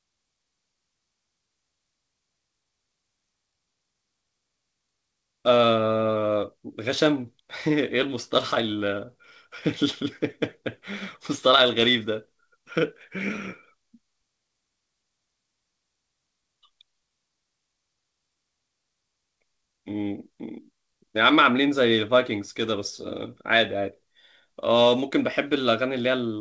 آه غشم ايه المصطلح ال... المصطلح الغريب ده مم. مم. يا عم عاملين زي الفايكنجز كده بس آه، عادي عادي اه ممكن بحب الاغاني اللي هي ال-